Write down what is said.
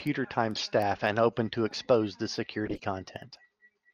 Computimes staff and opened to expose the security content.